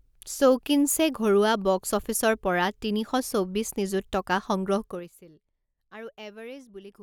শৌকিনছে ঘৰুৱা বক্স অফিচৰ পৰা তিনি শ চৌবিছ নিযুত টকা সংগ্ৰহ কৰিছিল আৰু এভাৰেজ বুলি